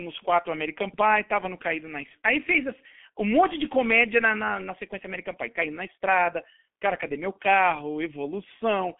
nos quatro American Pie, tava no Caído na Aí fez as... um monte de comédia na, na, na sequência American Pie. Caindo na estrada, cara, cadê meu carro? Evolução,